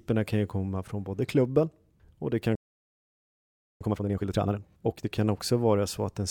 kan ju komma från både klubben och det kan komma från den enskilde tränaren. Och det kan också vara så att en